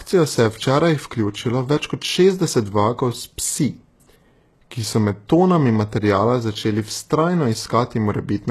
akcijo se je včeraj vključilo več kot šestdeset vojakov s psi, ki so med tonami materiala začeli vztrajno iskati morebitne